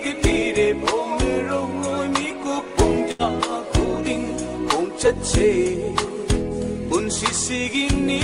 lâu ngôi mỹ quốc cùng gia cố định cùng chất chế un si si